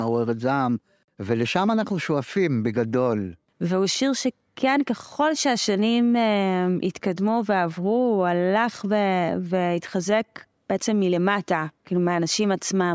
מעוררת זעם, ולשם אנחנו שואפים בגדול. והוא שיר שכן, ככל שהשנים אה, התקדמו ועברו, הוא הלך ו- והתחזק בעצם מלמטה, כאילו מהאנשים עצמם.